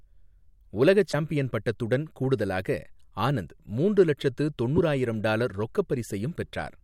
உலக சாம்பியன் பட்டத்துடன் கூடுதலாக, ஆனந்த் மூன்று லட்சத்து தொண்ணுராயிரம் டாலர் ரொக்கப் பரிசையும் பெற்றார்.